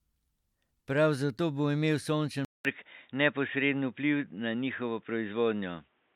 Prav zato bo imel sončev mrk neposreden vpliv na njihovo proizvodnjo.